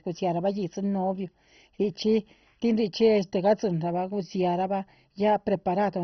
gudziára bah yíhdzi novio richí tin richxí este gadzín rahbah gudziarabah ya preparado